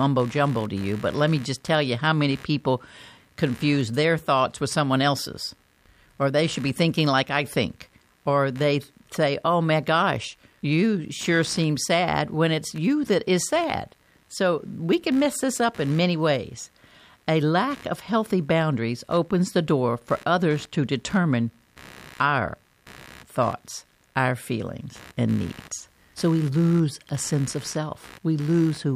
mumbo jumbo to you, but let me just tell you how many people confuse their thoughts with someone else's, or they should be thinking like I think, or they say, oh my gosh, you sure seem sad when it's you that is sad. So we can mess this up in many ways. A lack of healthy boundaries opens the door for others to determine our thoughts, our feelings, and needs. So we lose a sense of self. We lose who